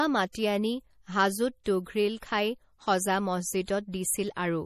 মাটি আনি হাজোত তুঘ্ৰীলখাই সজা মছজিদত দিছিল আৰু